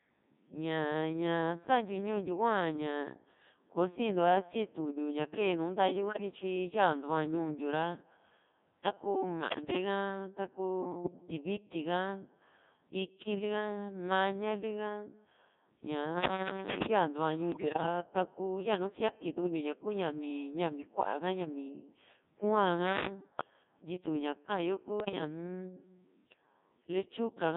ña ña santiu ñuu ntiu hua ña kosintua sitiuntiu ña kee nu ntayu ha nityi yaa´ntua ñuu ntiu ra taku mante ka taku tiviti ka, iki´n li´ha naña li´ha ñaa yantua ñuu ntiu ra takuu yanu siakintuntiu ñaku ña´mi ña´mi kuá ka ña´mi, ñami kua´n ka ntitu ña ka´yo kuu un letyuka